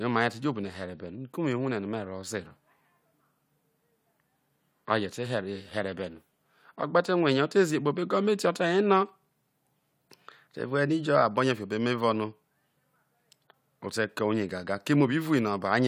oye omarie te jo obone he̱re̱ be no no ko̱ uwou ewuhre no̱ me̱ rro ze ro oje te he̱re̱ he̱re̱ be no ogbe te rue erei he̱ ote̱ zihe kpobo egom eti o te nyai no̱ a te vuei no̱ ijo abo rie fiho emevo no o te kee uye gaga keme o bi vuho inombaha yo̱